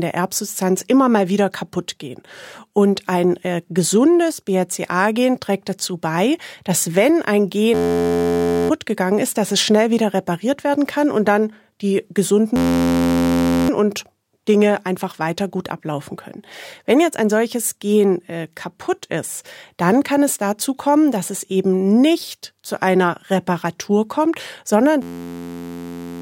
der Erbsubstanz, immer mal wieder kaputt gehen. Und ein äh, gesundes BRCA-Gen trägt dazu bei, dass wenn ein Gen kaputt gegangen ist, dass es schnell wieder repariert werden kann und dann die gesunden und Dinge einfach weiter gut ablaufen können. Wenn jetzt ein solches Gen äh, kaputt ist, dann kann es dazu kommen, dass es eben nicht zu einer Reparatur kommt, sondern